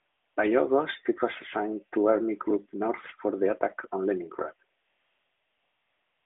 By August, it was assigned to Army Group North for the attack on Leningrad.